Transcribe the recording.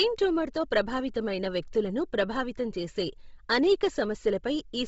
brain ట్యూమర్తో ప్రభావితమైన వ్యక్తులను ప్రభావితం చేసే, అనేక సమస్యలపై ఈ